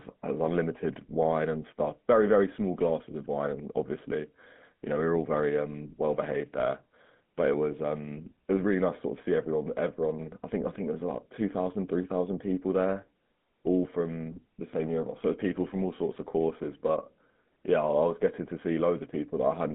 of it was unlimited wine and stuff. Very, very small glasses of wine, and obviously. You know, we were all very um well behaved there. But it was um it was really nice to sort of see everyone everyone I think I think it was about two thousand 3,000 people there all from the same year of us. So it was people from all sorts of courses, but yeah, I I was getting to see loads of people that I hadn't